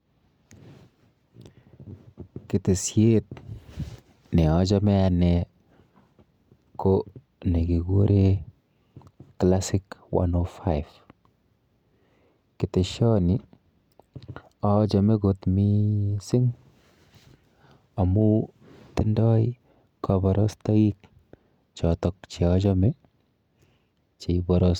Keteshiet ne achome ane ko nekikure classic 105 keteshioni achome kot mising' amu tindoi kabarastoik choto che achome cheiborostoi